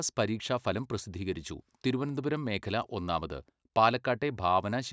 class പരീക്ഷാ ഫലം പ്രസിദ്ധീകരിച്ചു, തിരുവനന്തപുരം മേഖല ഒന്നാമത്, പാലക്കാട്ടെ ഭാവന